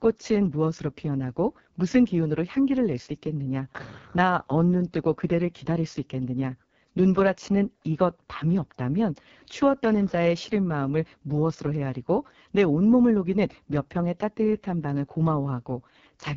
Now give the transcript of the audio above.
꽃은 무엇으로 피어나고 무슨 기운으로 향기를 낼 수 있겠느냐? 나 언눈 뜨고 그대를 기다릴 수 있겠느냐? 눈보라치는 이것 밤이 없다면 추웠 떠는 자의 시린 마음을 무엇으로 헤아리고 내 온몸을 녹이는 몇 평의 따뜻한 방을 고마워하고 자기를